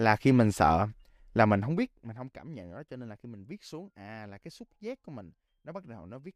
là khi mình sợ là mình không biết mình không cảm nhận nó cho nên là khi mình viết xuống à là cái xúc giác của mình nó bắt đầu nó viết